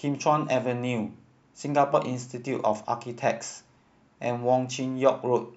Kim Chuan Avenue Singapore Institute of Architects and Wong Chin Yoke Road